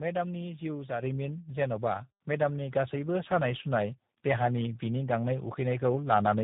मेडामनि जिउ-जारिमिन जेन'बा मेडामनि गासैबो सानाय-सुनाय देहानि बिनि गांनाय-उखैनायखौ लानानै